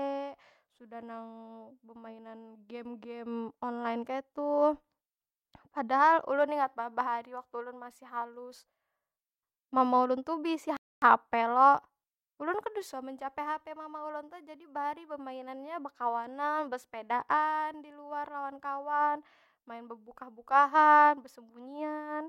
sudah nang bemainan game- game online jaytu padahal ulun ingat banar bahari waktu ulun masih halus. Mama ulun tu beisi hape lo, ulun kada suah menjapai hape mama ulun tuh. Jadi bahari bemainannya bekawanan, besepedaan di luar lawan kawan. Main bebukah- bukahan, besembunyian.